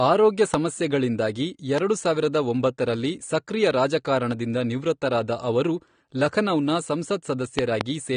ಆರೋಗ್ಯ ಸಮಸ್ಯೆಗಳಿಂದಾಗಿ, ಎರಡು ಸಾವಿರದ ಒಂಬತ್ತರಲ್ಲಿ ಸಕ್ರಿಯ ರಾಜಕಾರಣದಿಂದ ನಿವೃತ್ತರಾದ ಅವರು ಲಖನೌನ ಸಂಸತ್ ಸದಸ್ಯರಾಗಿ